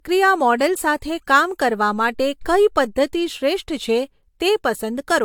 પ્રક્રિયા મોડલ સાથે કામ કરવા માટે કઈ પદ્ધતિ શ્રેષ્ઠ છે તે પસંદ કરો.